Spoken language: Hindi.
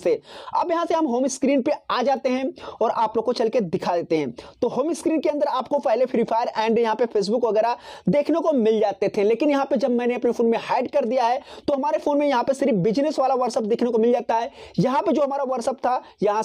से अब यहां से हम होम स्क्रीन पे आ जाते हैं और आप लोग को चल के दिखा देते हैं तो होम स्क्रीन के अंदर आपको पहले फ्री फायर एंड यहाँ पे फेसबुक वगैरह देखने को मिल जाते थे लेकिन यहाँ पे जब मैंने अपने फोन में हाइड कर दिया है तो हमारे फोन में यहाँ पे सिर्फ बिजनेस वाला व्हाट्सअप देखने को मिल जाता है यहाँ पे जो हमारा व्हाट्सअप था यहाँ